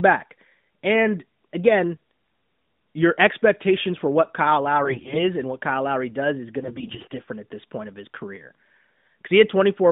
back. And again, your expectations for what Kyle Lowry is and what Kyle Lowry does is going to be just different at this point of his career. Because he had 24